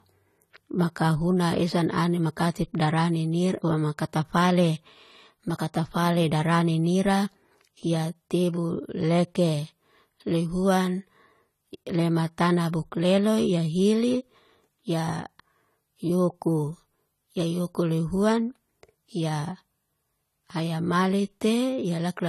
maka huna esan anin makatip darani nira, wa makatafale. Makatafale darani nira, ya tebu leke. Lihuan le matana bukleloi, ya hili, ya yuku. Ya yuku lihuan, ya ayamale te, ya laklak